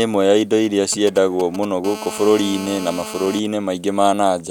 ĩmwe ya indo iria ciendagio mũno gũkũ bũrũri-inĩ na mabũrũri-inĩ mangĩ mananja.